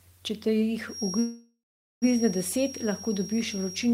Če te jih ugrizne deset, lahko dobiš vročino